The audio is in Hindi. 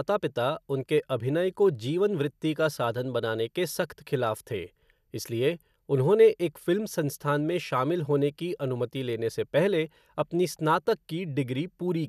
पिता उनके अभिनय को जीवन वृत्ति का साधन बनाने के सख्त खिलाफ थे इसलिए, उन्होंने एक फ़िल्म संस्थान में शामिल होने की अनुमति लेने से पहले अपनी स्नातक की डिग्री पूरी